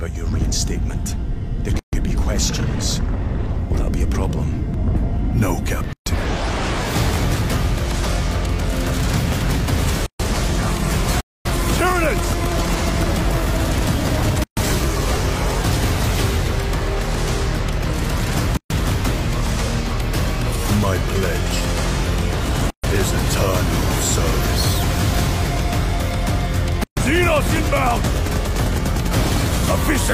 about your reinstatement. There could be questions. my pledge is eternal service. Xenos inbound! Eviscerate